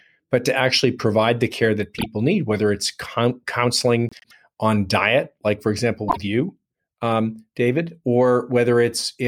but to actually provide the care that people need, whether it's counseling on diet, like for example with you, um, David, or whether it's